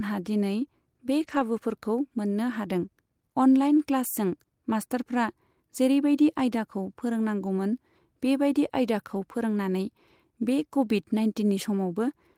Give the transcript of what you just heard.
दिनै बे खाबुफोरखौ मोननो हादों। अनलाइन क्लासजों मास्थारफ्रा जेरैबायदि आयदाखौ फोरोंनांगौमोन बेबायदि आयदाखौ फोरोंनानै बे कभिड नाइनटिननि समावबो